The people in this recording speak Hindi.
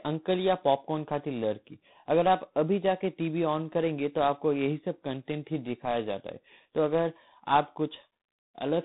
अंकल या पॉपकॉर्न खाती लड़की अगर आप अभी जाके टीवी ऑन करेंगे तो आपको यही सब कंटेंट ही दिखाया जाता है तो अगर आप कुछ अलग